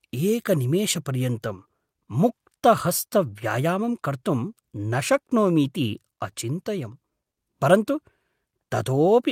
एकनिमेषपर्यन्तं मुक्तहस्तव्यायामं कर्तुं न शक्नोमीति अचिन्तयं, परन्तु ततोपि